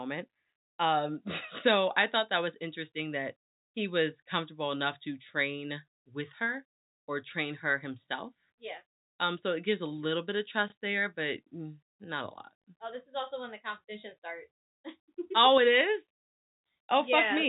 moment. Um, so I thought that was interesting that he was comfortable enough to train with her or train her himself. Yeah. Um, so it gives a little bit of trust there, but mm, not a lot. Oh, this is also when the competition starts. oh, it is? Oh yeah, fuck